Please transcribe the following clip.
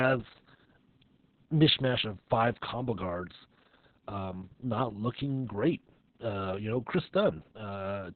Jazz mishmash of five combo guards, um, not looking great. Uh, you know, Chris Dunn, uh,